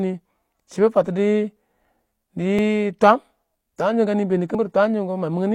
mini shɪ bɪ fətɔ dɪ twaam twaam shɪm kə nɪ iɪng dɪ kambir twaam shɪn kʊ ma mang